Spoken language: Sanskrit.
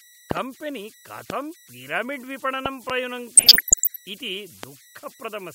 कम्पेनी कथं पिरमिड्विपणनं प्रयुनक्ति इति दुःखप्रदम्